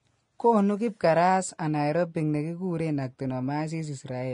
Koonu kibkaras anaerobic ne kikuren actinomyces israeli